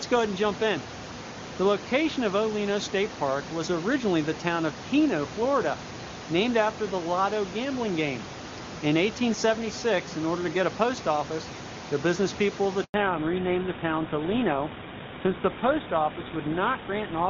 let's go ahead and jump in. The location of O'Leno State Park was originally the town of Keno, Florida, named after the Lotto gambling game. In 1876, in order to get a post office, the business people of the town renamed the town to Leno, since the post office would not grant an